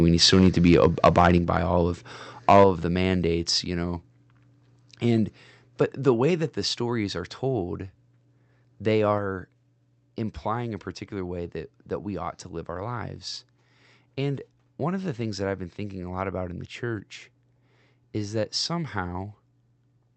We still need to be ab- abiding by all of all of the mandates, you know. And but the way that the stories are told, they are implying a particular way that that we ought to live our lives. And one of the things that I've been thinking a lot about in the church is that somehow